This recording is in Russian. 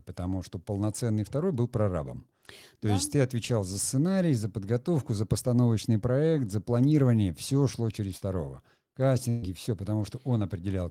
потому что полноценный второй был прорабом. То да. есть ты отвечал за сценарий, за подготовку, за постановочный проект, за планирование, все шло через второго. Кастинги, все, потому что он определял